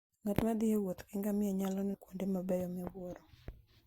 Ng'at ma thi e wuoth gi ngamia nyalo neno kuonde mabeyo miwuoro.